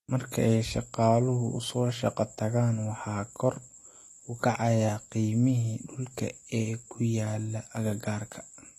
Marka ay shaqaaluhu u soo shaqo tagaan, waxaa kor u kacaya qiimihii dhulka ee ku yaalla agagaarka.